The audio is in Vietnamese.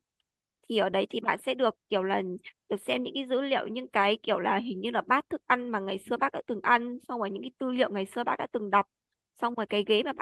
thì ở đấy thì bạn sẽ được kiểu là được xem những cái dữ liệu những cái kiểu là hình như là bát thức ăn mà ngày xưa bác đã từng ăn xong rồi những cái tư liệu ngày xưa bác đã từng đọc xong rồi cái ghế mà bác